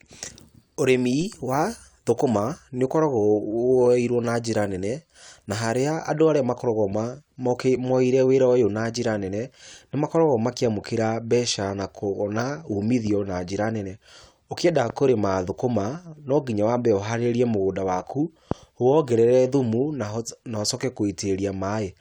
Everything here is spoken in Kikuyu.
Ũrĩmi wa thũkũma nĩũkoragwo woeirwo na njĩra nene, na harĩa andũ arĩa makoragwo moeire wĩra ũyũ na njĩra nene, nĩmakoragwo makĩamũkĩra mbeca na kuona umithio na njĩra nene. Ũkĩenda kũrĩma thũkũma no nginya wambe ũharĩrĩrie mũgũnda waku, ũwongerere thumu, na na ũcoke kũwĩitĩrĩria maĩ.